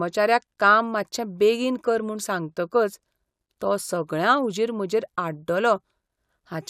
कर्मचाऱ्याक काम मात्शें बेगीन कर म्हूण सांगतकच तो सगळ्यां हुजीर म्हजेर आड्डलो हाचें